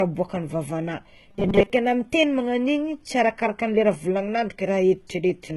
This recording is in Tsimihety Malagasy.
raha aboakan'ny vavanao, ndraindraiky anao miteny magnan'igny tsy araka anle raha volaninao ndraiky raha eritreritina,